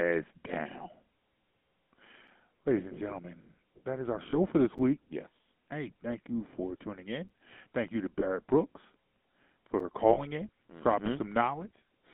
down, ladies and gentlemen. That is our show for this week. Yes hey, thank you for tuning in. Thank you to Barrett Brooks for calling in, mm-hmm. dropping some knowledge,